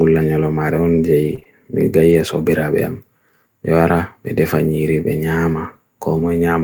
nyalomari on jayi bilgayya sobirabiam yawara bedefanyiri benyama komanyama